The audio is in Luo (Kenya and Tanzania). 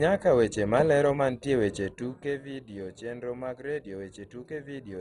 nyaka weche malero mantie weche tuke vidio chenro mag redio weche tuke vidio